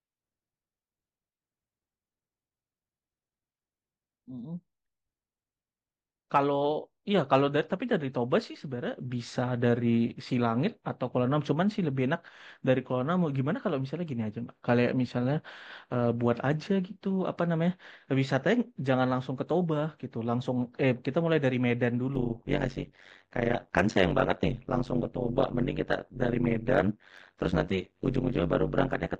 Mm-mm. Kalau iya, kalau dari tapi dari Toba sih sebenarnya bisa dari Silangit atau Kuala Namu. Cuman sih lebih enak dari Kuala Namu. Gimana kalau misalnya gini aja Mbak? Kalau misalnya eh, buat aja gitu apa namanya wisatanya jangan langsung ke Toba gitu langsung eh kita mulai dari Medan dulu ya nggak sih kayak kan sayang banget nih langsung ke Toba mending kita dari Medan terus nanti ujung-ujungnya baru berangkatnya ke